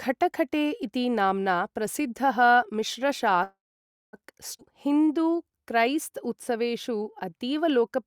खटखटे इति नाम्ना प्रसिद्धः मिश्रशाक स्टू, हिन्दु क्रैस्त उत्सवेषु अतीवलोकप्रियं व्यञ्जनम्